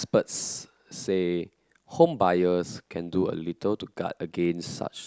experts say home buyers can do a little to guard against such